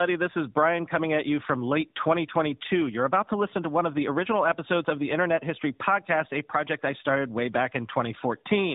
this is Brian coming at you from late 2022. You're about to listen to one of the original episodes of the Internet History Podcast, a project I started way back in 2014.